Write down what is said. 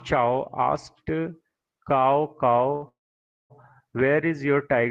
Chao asked Cao Cao, Where's your Tiger